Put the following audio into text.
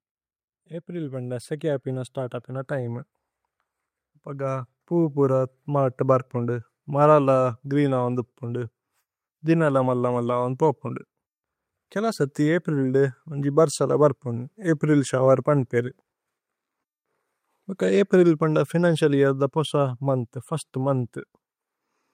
April പന്ദ സേക്കിഅ അപിന സ്തര്ത് അപിന തിമേ। പഗ പൂ പുര മാത് ബര്പുന്ദു മരല ഗ്രീന। വന്ദുപുന്ദു ദിനല മല്ല മല്ല വന്ദു പോപുന്ദു। കേലസതി അപ്രില്ദേ ഉന്ജി ബര്സല ബര്പുന്ദു। അപ്രില് ശോവേര് പന്പേരു പഗ അപ്രില് പന്ദ। ഫിനന്ചിഅല് യേഅര് ദ പോസ മോന്ഥ് ഫിര്സ്ത് മോന്ഥ്।